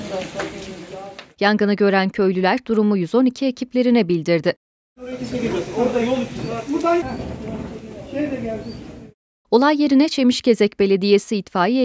Yangını gören köylüler durumu 112 ekiplerine bildirdi. Orada yol, buradan şey de geldi. Olay yerine Çemişkezek Belediyesi itfaiye